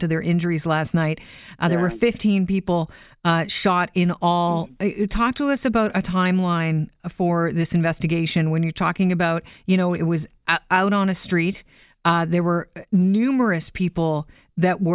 to their injuries last night. Uh, there yeah. were 15 people uh, shot in all. Mm-hmm. Talk to us about a timeline for this investigation when you're talking about, you know, it was out on a street. Uh, there were numerous people that